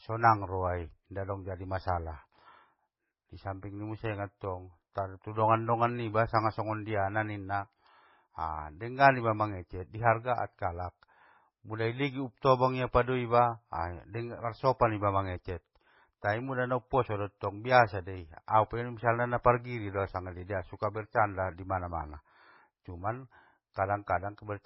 sonang roai inda dong jadi masalah, samping ni i muse mattong, tar u- tu dongan dongan niba sanga songondiana ninna, a denggan iba mangecek di hargaan kalak, mula iligin umtobang ia pado iba, a de- marsopan iba mangecek, tai muda na umposo dottong biasa dei, aupe misalna na pargiri doau sanganabiaso suka bercanda dimana mana, cuman kadang kadang